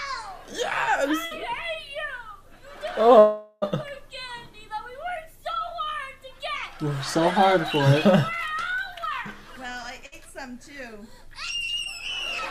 oh. Oh. We were so hard for it.